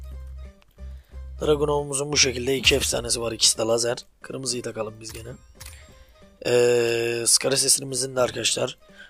Dragunov'umuzun bu şekilde iki efsanesi var. İkisi de lazer. Kırmızıyı takalım biz gene. Ee, Skarases'imizin de arkadaşlar